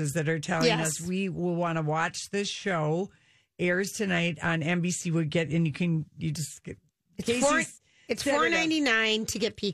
that are telling yes. us we will want to watch this show. Airs tonight on NBC. Would get and you can you just get. It's Casey's four. It's four ninety nine to get